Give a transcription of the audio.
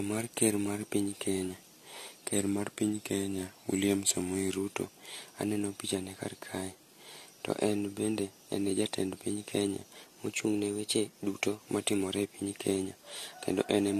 mar ker mar piny Kenya. Ker mar piny Kenya William Samoei Ruto aneno picha ne kar kae, to en bende en e jatend piny Kenya mochung'ne weche duto matimore e piny Kenya, kendo en ema